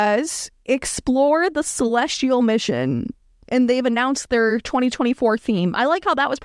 says explore the celestial mission. And they've announced their 2024 theme. I like how that was